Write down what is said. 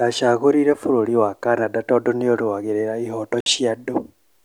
Ndacagũrire bũrũri wa Canada tondũ nĩruagĩrũra ihoto cia andu